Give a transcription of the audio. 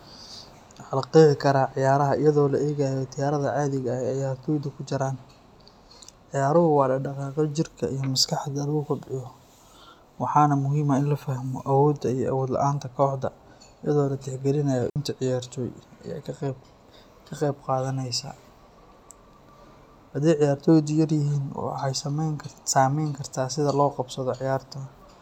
waxaa la qexi karaa ciyaraha iyadoo la eegayo tirada cadiga ah ee ciyartoydu ku jiraan. Ciyaruhu waa dhaqdhaqaaqyo jirka iyo maskaxda lagu kobciyo, waxaana muhiim ah in la fahmo awoodda iyo awood la’aanta kooxda iyadoo la tixgelinayo inta ciyartoy ah ee ka qaybqaadanaysa. Haddii ciyartoydu yaryihiin, waxay saamayn kartaa sida loo qabsado ciyarta,